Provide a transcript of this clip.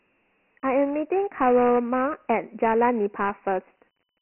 I am meeting Coraima at Jalan Nipah first